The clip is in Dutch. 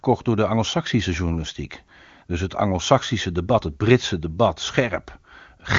verkocht door de Anglo-Saxische journalistiek. Dus het Anglo-Saxische debat, het Britse debat, scherp,